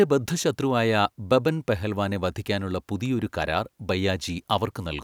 ബദ്ധശത്രുവായ ബബൻ പെഹൽവാനെ വധിക്കാനുള്ള പുതിയൊരു കരാർ ഭയ്യാജി അവർക്ക് നൽകുന്നു.